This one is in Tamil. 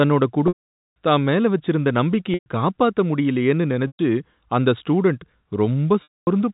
தன்னோட தான் மேல வச்சிருந்த நம்பிக்கைய காப்பாத்த முடியலயேனு நனைச்சு அந்த ஸ்டூடண்ட் ரொம்ப சோர்ந்து